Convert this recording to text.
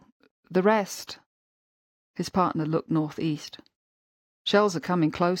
The rest, his partner looked northeast. Shells are coming closer.